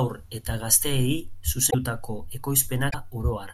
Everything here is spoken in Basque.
Haur eta gazteei zuzendutako ekoizpenak dira oro har.